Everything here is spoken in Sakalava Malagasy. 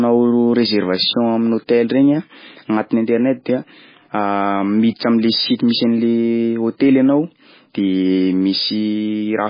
manao réservation amin'ny hôtel regny a agnatin'ny internet dia miditsy am'le site misy an'le hôtely anao de misy raha